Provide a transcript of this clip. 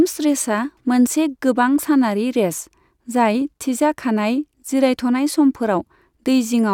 रेसा मोनसे गोबां सानारि रेस, जाय थिजाखानाय जिरायथ'नाय समफोराव दैजिङाव